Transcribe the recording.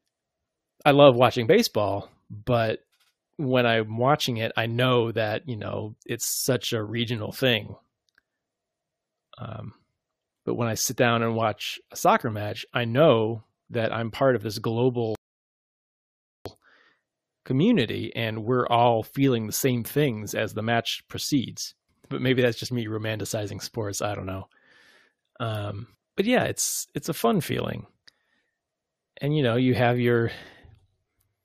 I love watching baseball, but when I'm watching it, I know that you know it's such a regional thing. Um, but when I sit down and watch a soccer match, I know that I'm part of this global community and we're all feeling the same things as the match proceeds. But maybe that's just me romanticizing sports. I don't know. Um, but yeah, it's it's a fun feeling. And you know, you have your.